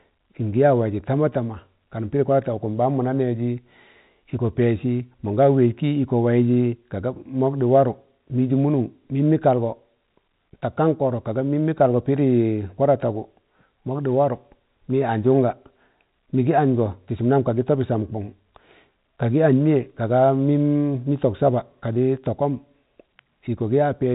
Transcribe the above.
ịn gị ya waịzị tama tama, kan pịrị kwarata ụkụm ɓaan mọna nẹẹjị ịkọ pẹsị mọn ga wẹz kị ịkọ waịzị kaga mọdị warụ, mịjụ mụnụn mẹn mị kalgọ tak kan kọrọk kaga mịn mị kalgọ pịrị kwaratagụ mọk ɗị warụ mị gi anjunga mịgị anjgo tị sụm nam ka gị tọbị sam kọng ka gị anj mịyẹ kaga mịn mị tọb saba kadị tọkụm ịkọ gị ya